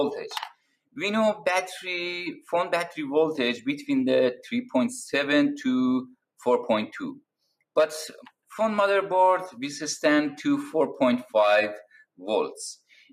voltage we know battery phone battery voltage between the 3.7 to 4.2 but phone motherboard we stand to 4.5 volts